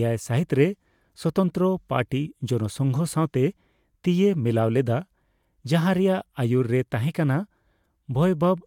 ᱮᱭᱟᱭ ᱥᱟᱹᱦᱤᱛᱨᱮ ᱥᱚᱛᱚᱱᱛᱨᱚ ᱯᱟᱨᱴᱤ ᱡᱚᱱᱚ ᱥᱚᱸᱜᱷᱚ ᱥᱟᱣᱛᱮ ᱛᱤᱭ ᱢᱤᱞᱟᱹᱣ ᱞᱮᱫᱟ ᱡᱟᱦᱟᱸ ᱨᱮᱭᱟᱜ ᱟᱹᱭᱩᱨ ᱨᱮᱭ ᱛᱟᱦᱮᱸᱠᱟᱱᱟ ᱵᱷᱳᱭᱵᱚᱵᱽ